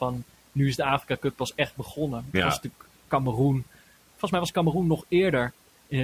van. Nu is de Afrika Cup pas echt begonnen. Want was natuurlijk Cameroen. Volgens mij was Cameroen nog eerder in